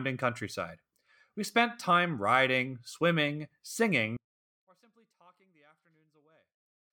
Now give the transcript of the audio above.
countryside. We spent time riding, swimming, singing,